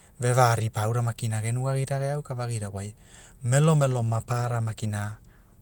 Ve varipa aura makina ge nugagirage auka vagira wai, melomelo maparara makina,